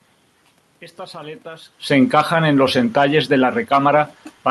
Estas aletas se encajan en los entalles de la recámara